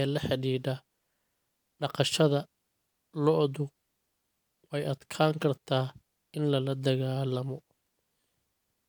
la xidhiidha dhaqashada lo'du way adkaan kartaa in lala dagaallamo.